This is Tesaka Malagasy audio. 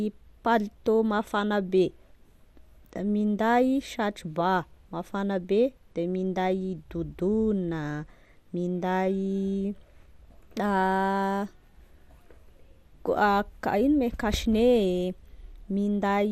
palitao mafana be da minday satroba mafana be, da minday dodogna, minday kô- ino moa e kasine minday